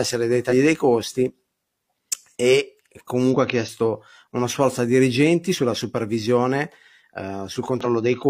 essere dei tagli dei costi e comunque ha chiesto uno sforzo a dirigenti sulla supervisione eh, sul controllo dei